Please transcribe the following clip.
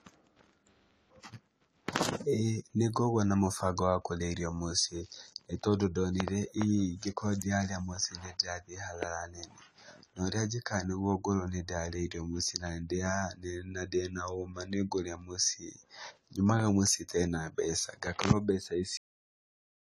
Ĩĩ nĩngoragwo na mũbango wa kũrĩa irio mũciĩ. Nĩ tondũ ndonire irio ingĩ kwanja nyama ici nĩndĩrathiĩ hathara nene. No ũrĩa njĩkaga nĩguo ngorũo nĩndĩrarĩa irio mũciĩ na nĩndĩraa, na ndĩna ũma nĩngũrĩa mũciĩ, nyumaga mũciĩ itarĩ na mbeca. Ngakorwo mbeca icio